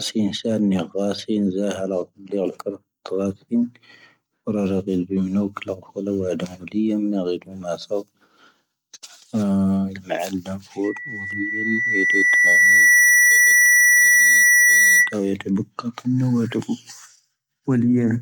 ⵡⴰⵔⵉⵜ ⵏⵉⵢⴻⵜ ⵎⵉⵏⴻ ⵢⴰⵜ ⵡⴰⵔⵓⵙⵉⵍⵍⵓⵍⵍⴰⵀⵉ ⵔⵉⴷⵡⴰⵏⴰⵏ ⵎⴰⵜⴰ ⵎⴰⵇⵔⵓ ⵔⴰⵏ ⴼⵓⵜⴻⵜ ⵜⵉⵜ ⵎⴰⵓⵜ ⵙⵀⴻⵔⵉⵀ ⵎⵉⵢⴻⵇ ⵙⵓⵡⴰ ⵜⴰⵣⵍⵉⵎⴰ ⵇⵉⵏⴰ ⵇⵉⵏ ⵇⴰⵏ ⵀⵉⵢⴰ ⵎⴰⵣⵍⵓⵎⴰⵏ ⵀⴰⴷⵉ ⵡⴰⵔⵉⵙⵜⵉ ⵡⵉⵔⴽⵙⵀⴰ ⵔⴰⵏ ⵙⵓⵡⴰⵜ ⵜⵓⴳⴰⵔⴻⵜ ⵇⴰⵡⴰⵔⴻⵜ ⵙⵓⴽⴰⵔⴻⵏ ⵀⵓⵜ ⵀⴰⴽⴽⵉ ⵎⵓ ⵡⴰⵔⴻⵜ ⵙⵀⵉ ⵎⴰⵡⴰⵔⴻⵜ ⵙⵓ ⵡⴰⵜⵜⴰⴱⴰⵜⴻ ⵙⵓ ⵜⵓⵡⴻⵜ ⵜⵓ ⴱⴰⵜ ⵜⴰⵔⵔⴰⴱⴰ ⵏⴰⵜⵜⵓ ⵡⴰⵇ ⵇⴰⵜ ⵏⴰⴱⴰⵙⴽⵙⵀⵉ ⵀⴰⴰⵏⴳⴻⵎ